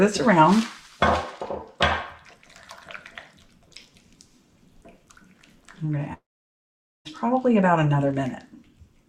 this around. I'm gonna probably about another minute.